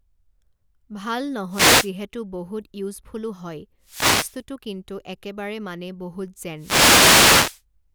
ভাল নহয় যিহেতু বহুত ইউজফুলো হয় বস্তুটো কিন্তু একেবাৰে মানে বহুত যেন